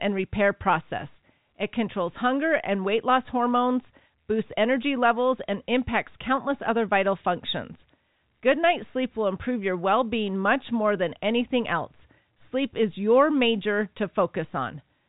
and repair process. It controls hunger and weight loss hormones, boosts energy levels, and impacts countless other vital functions. Good night sleep will improve your well being much more than anything else. Sleep is your major to focus on.